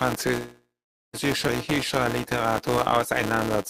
französischer griechischer Literatur auseinanderzusetzen.